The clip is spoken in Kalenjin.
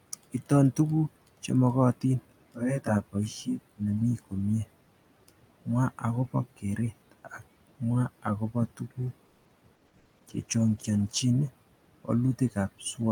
Iton tuguk chemekotin, oretab boishet nemi komie, mwaa akobo keret, ak mwaa akobo tuguk chechongianchii walutikab SWOT